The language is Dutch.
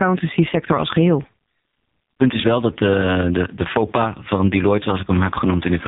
accountancy sector als geheel? punt is wel dat de, eh, de, de faux pas van Deloitte, zoals ik hem heb genoemd in de